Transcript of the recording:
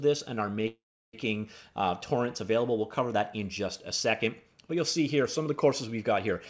this and are making uh, torrents available. We'll cover that in just a second. But you'll see here some of the courses we've got here.